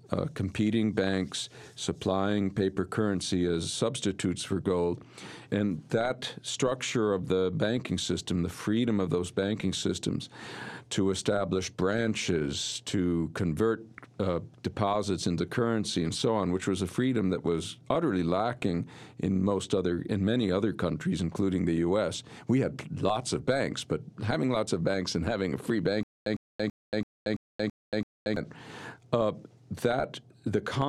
uh, competing banks supplying paper currency as substitutes for gold. And that structure of the banking system, the freedom of those banking systems to establish branches, to convert uh, deposits into currency and so on, which was a freedom that was utterly lacking in most other, in many other countries, including the U.S. We had lots of banks, but having lots of banks and having a free banking event, uh, that the